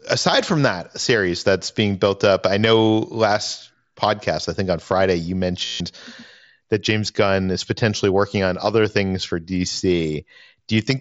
aside from that series that's being built up, I know last podcast I think on Friday you mentioned that James Gunn is potentially working on other things for DC do you think